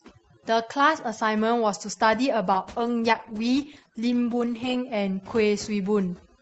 the class assignment was to study about Ng Yak Whee Lim Boon Heng and Kuik Swee Boon